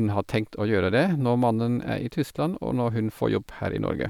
hun har tenkt å gjøre det når mannen er i Tyskland, og når hun får jobb her i Norge.